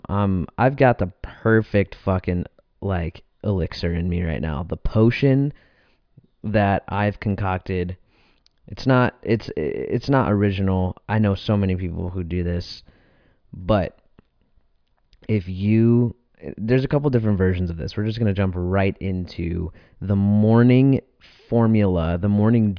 I'm I've got the perfect fucking like elixir in me right now. The potion that I've concocted. It's not it's it's not original. I know so many people who do this. But if you there's a couple different versions of this. We're just going to jump right into the morning formula, the morning